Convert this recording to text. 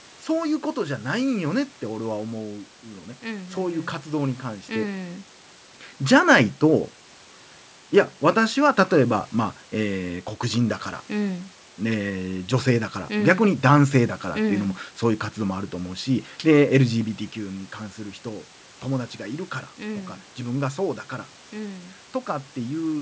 そういうことじゃないんよねって俺は思うのね。うんうんうん、そういう活動に関して、うん。じゃないと、いや、私は例えば、まあ、えー、黒人だから、うん、え女性だから、逆に男性だからっていうのも、そういう活動もあると思うし、で、LGBTQ に関する人、友達がいるからとか、うん、自分がそうだから、とかっていう